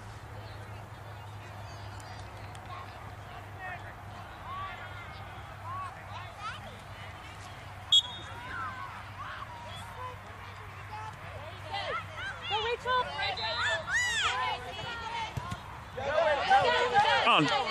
Come on.